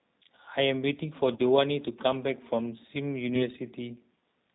I am waiting for Jovanni to come back from Sim University